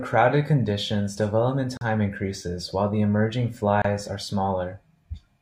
crowded conditions, development time increases, while the emerging flies are smaller.